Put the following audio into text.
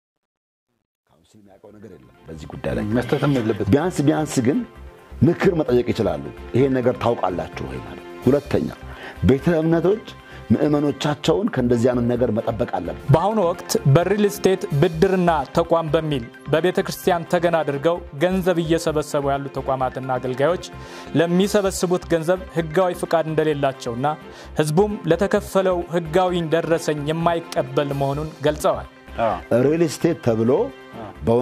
ካውንስል አይሰጥም። ካውንስል የሚያውቀው ነገር የለም በዚህ ጉዳይ ላይ መስጠትም የለበት። ቢያንስ ቢያንስ ግን ምክር መጠየቅ ይችላሉ። ይሄን ነገር ታውቃላችሁ ወይ ማለት። ሁለተኛ ቤተ እምነቶች ምዕመኖቻቸውን ከእንደዚህ አይነት ነገር መጠበቅ አለብን። በአሁኑ ወቅት በሪል ስቴት ብድርና ተቋም በሚል በቤተ ክርስቲያን ተገን አድርገው ገንዘብ እየሰበሰቡ ያሉ ተቋማትና አገልጋዮች ለሚሰበስቡት ገንዘብ ህጋዊ ፍቃድ እንደሌላቸውና ህዝቡም ለተከፈለው ህጋዊ ደረሰኝ የማይቀበል መሆኑን ገልጸዋል። ሪል ስቴት ተብሎ